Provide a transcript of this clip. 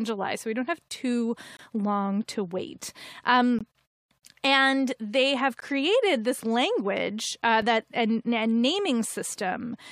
in July, so we don't have too long to wait. Um, and they have created this language uh, that a, naming system